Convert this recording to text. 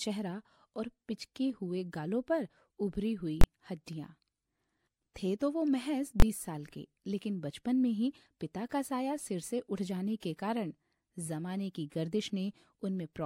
चेहरा और पिचके हुए गालों पर उभरी हुई हड्डियां थे तो वो महज बीस साल के लेकिन बचपन में ही पिता का साया सिर से उठ जाने के कारण जमाने की गर्दिश ने उनमें